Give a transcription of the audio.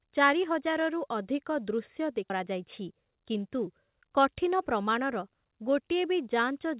ଚାରି ହଜାରରୁ ଅଧିକ ଦୃଶ୍ୟ କରାଯାଇଛି, କିନ୍ତୁ କଠିନ ପ୍ରମାଣର ଗୋଟିଏ ବି ଯାଞ୍ଚଯୋଗ୍ୟ